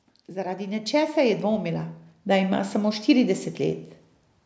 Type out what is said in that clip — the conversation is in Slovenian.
Zaradi nečesa je dvomila, da ima samo štirideset let,